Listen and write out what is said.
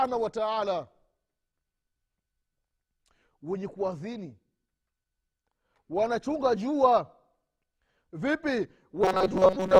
wa taala wenye kuadhini wanachunga jua vipi wanajua muda